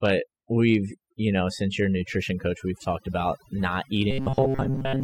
But we've you know since you're a nutrition coach we've talked about not eating the whole pint of ben and